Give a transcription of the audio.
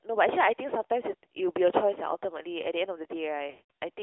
no but actually I think sometimes it it will be a choice ultimately at the end of the day right I